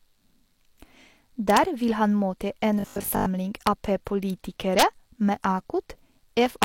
Der vil han møte en forsamling Ap-politikere med akutt